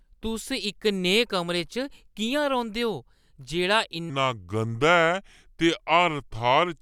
तुस इक नेहे कमरे च किʼयां रौंह्दे ओ जेह्ड़ा इन्ना गंदा ऐ ते हर थाह्‌र